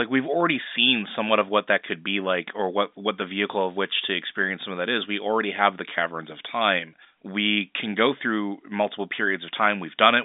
like, we've already seen somewhat of what that could be like, or what what the vehicle of which to experience some of that is. We already have the caverns of time. We can go through multiple periods of time. We've done it.